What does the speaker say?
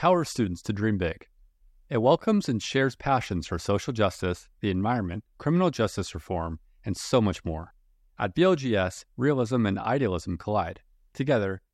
empowers students to dream big it welcomes and shares passions for social justice, the environment, criminal justice reform, and so much more. At VLGS, realism and idealism collide. Together,